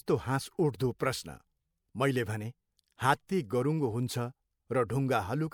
हाँसउठ्दो प्रश्न! मैले भनेँ, हात्ती गरुङ्गो हुन्छ र ढुङ्गा हलुका